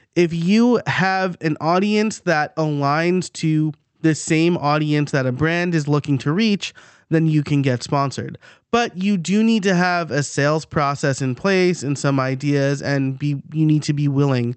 If you have an audience that aligns to the same audience that a brand is looking to reach, then you can get sponsored. But you do need to have a sales process in place and some ideas and be you need to be willing